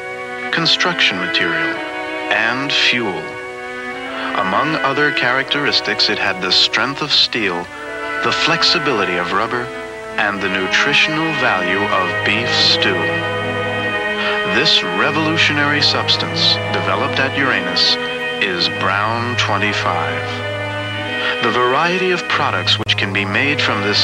construction material, and fuel. Among other characteristics, it had the strength of steel, the flexibility of rubber, and the nutritional value of beef stew. This revolutionary substance developed at Uranus is Brown 25. The variety of products which can be made from this